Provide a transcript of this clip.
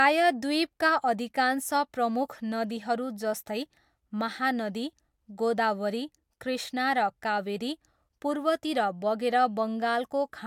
प्रायद्वीपका अधिकांश प्रमुख नदीहरू जस्तै महानदी, गोदावरी, कृष्णा र कावेरी, पूर्वतिर बगेर बङ्गालको